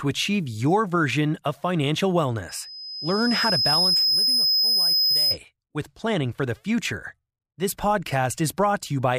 to achieve your version of financial wellness. Learn how to balance living a full life today with planning for the future. This podcast is brought to you by